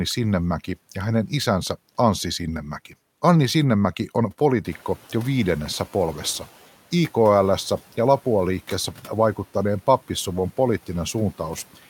Sinnemäki ja hänen isänsä Anssi Sinnemäki. Anni Sinnemäki on poliitikko jo viidennessä polvessa – IKL ja Lapua liikkeessä vaikuttaneen pappissuvun poliittinen suuntaus